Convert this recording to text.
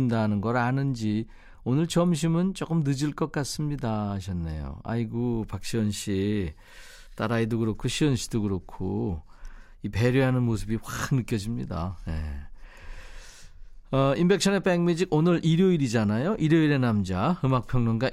든다는 걸 아는지 오늘 점심은 조금 늦을 것 같습니다 하셨네요. 아이고 박시연 씨 딸아이도 그렇고 시연 씨도 그렇고 이 배려하는 모습이 확 느껴집니다. 예. 어, 인백션의 백뮤직 오늘 일요일이잖아요. 일요일의 남자 음악평론가